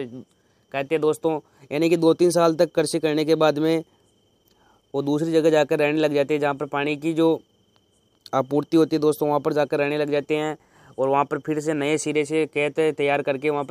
कहते हैं दोस्तों यानी कि दो तीन साल तक कृषि करने के बाद में वो दूसरी जगह जाकर रहने लग जाते हैं जहाँ पर पानी की जो आपूर्ति होती है दोस्तों वहाँ पर जाकर रहने लग जाते हैं और वहाँ पर फिर से नए सिरे से खेत तैयार करके वहाँ पर